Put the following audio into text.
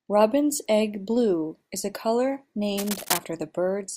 "Robin's egg blue" is a color named after the bird's